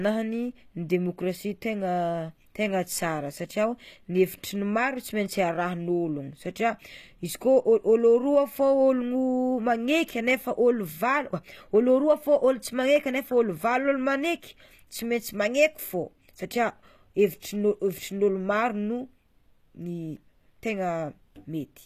Aminaha ny demôkrasia tegna tegna tsara satria o hevitrin'ny maro tsy maintsy arahan'ologno satria izy koa ol- olo roa fô ologno magneky nefa olo valo oa olo roa fô olo tsy magneky nefa olo valo olo magneky tsy maintsy magneky fô satria hevitrin'ol- hevitrin'ny olo maro no tegna mety.